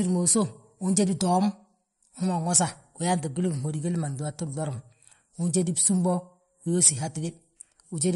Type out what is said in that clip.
usów, unjédi toom, umana wosa, uyaanti gwilin hódi gilli ma gdúbatu glore. Unyódi bsúm bo, uyósi hatíde, ujódi